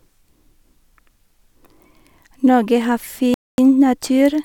Norge har fin natur.